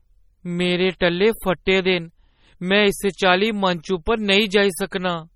मेरे टल्ले फट्टे दे न। में इस चाल्ली मंच पर नेईं जाई सकनां।